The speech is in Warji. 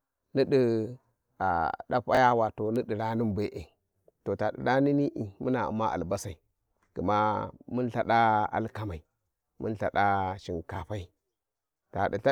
ni di- dafaya wato ni di ranin be'e, to ta di ranini'i muna u'ma albasai gma mun lthada alkamai, mun Ithada Shinkafar, tadi lthadi